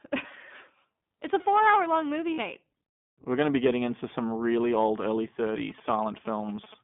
it's a four hour long movie mate. We're going to be getting into some really old early 30s silent films